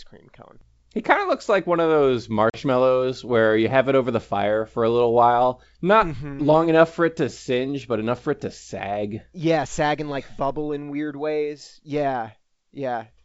cream cone. He kind of looks like one of those marshmallows where you have it over the fire for a little while, not mm-hmm. long enough for it to singe, but enough for it to sag. Yeah, sag and like bubble in weird ways. Yeah, yeah,